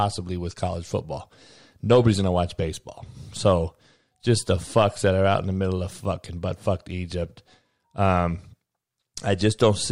possibly with college football. Nobody's going to watch baseball. So just the fucks that are out in the middle of fucking butt fucked Egypt. Um, I just don't